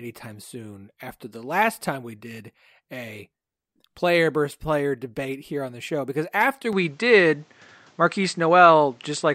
anytime soon after the last time we did a player versus player debate here on the show because after we did, Marquise Noel just like